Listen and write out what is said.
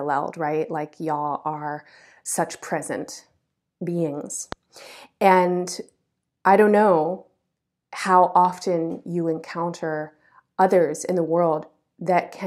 right? Like, y'all are such present beings. And I don't know how often you encounter others in the world that can